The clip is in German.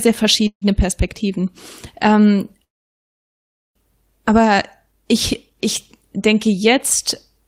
sehr verschiedene Perspektiven. Ähm, aber ich, ich denke jetzt